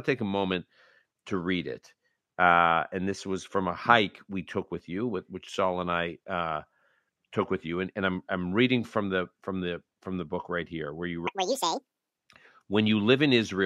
to take a moment to read it uh, and this was from a mm-hmm. hike we took with you, with, which Saul and I uh, took with you. And, and I'm I'm reading from the from the from the book right here, where you where you say, when you live in Israel,